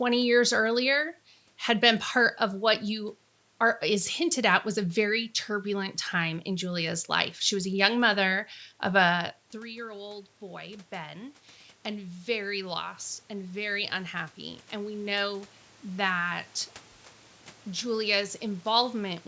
20 years earlier had been part of what you are is hinted at was a very turbulent time in Julia's life. She was a young mother of a 3-year-old boy, Ben, and very lost and very unhappy. And we know that Julia's involvement